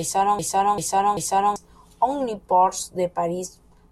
realizaron Omnisports de Paris-Bercy